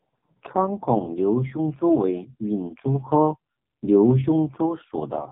穿孔瘤胸蛛为皿蛛科瘤胸蛛属的